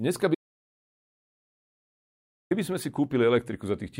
dneska by keby sme si kúpili elektriku za tých